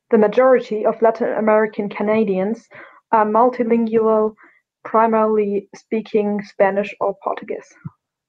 The majority of Latin American Canadians are multilingual, primarily speaking Spanish or Portuguese.